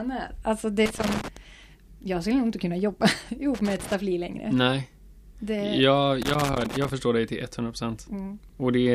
nära. Alltså det är som... Jag skulle nog inte kunna jobba ihop med ett staffli längre. Nej. Det... Jag, jag, hör, jag förstår dig till 100%. Mm. Och det,